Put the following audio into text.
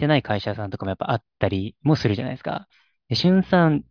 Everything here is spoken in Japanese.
てない会社さんとかもやっぱあったりもするじゃないですか。で、しゅんさん